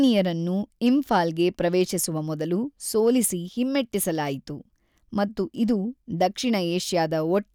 ಜಪಾನಿಯರನ್ನು ಇಂಫಾಲ್‌ಗೆ ಪ್ರವೇಶಿಸುವ ಮೊದಲು ಸೋಲಿಸಿ ಹಿಮ್ಮೆಟ್ಟಿಸಲಾಯಿತು ಮತ್ತು ಇದು ದಕ್ಷಿಣ ಏಷ್ಯಾದ